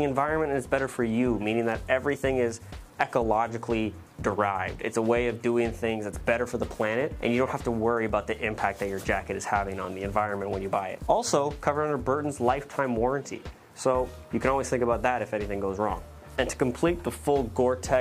environment and it's better for you, meaning that everything is ecologically derived. It's a way of doing things that's better for the planet and you don't have to worry about the impact that your jacket is having on the environment when you buy it. Also covered under Burton's lifetime warranty. So you can always think about that if anything goes wrong. And to complete the full Gore-Tex